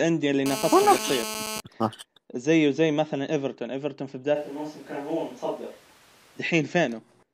الانديه اللي نفسها قصير زيه زي مثلا ايفرتون ايفرتون في بدايه الموسم كان هو المتصدر دحين فينه